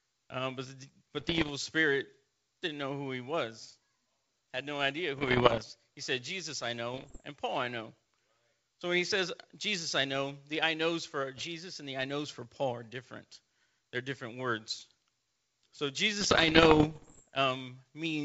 um, but, the, but the evil spirit didn't know who he was, had no idea who he was. He said, Jesus I know, and Paul I know. So when he says, Jesus I know, the I knows for Jesus and the I knows for Paul are different. They're different words. So Jesus I know um,